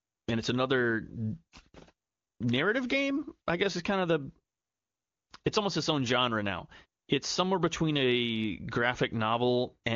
and it's another narrative game, I guess it's kind of the it's almost its own genre now. It's somewhere between a graphic novel and